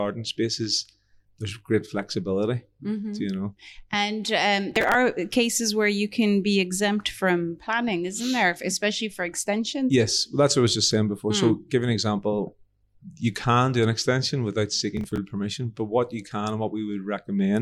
garden spaces there's great flexibility mm-hmm. you know and um, there are cases where you can be exempt from planning isn't there especially for extensions yes well, that's what i was just saying before mm. so hmm. give an example you can do an extension without seeking full permission. But what you can and what we would recommend